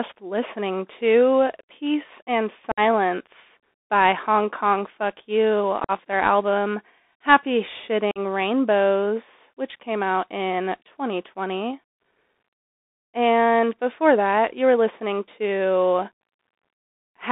just listening to Peace and Silence by Hong Kong Fuck You off their album Happy Shitting Rainbows, which came out in 2020. And before that, you were listening to